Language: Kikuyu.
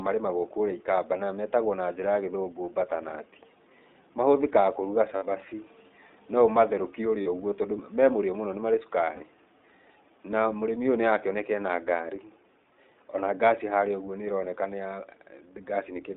marĩmagwo kũrĩa ikamba na metagwo na njĩra ya gĩthũngũ butternut. Mahũthĩkaga kũruga cabaci, no ũmatherũkie ũrĩe ũguo, tondũ me mũrĩo mũno, nĩ marĩ cukari. Na mũrĩmi ũyũ nĩ arakĩoneka ena ngari, o na ngaci harĩa ũguo nĩ ĩroneka nĩ ya, ngaci nĩ kĩndũ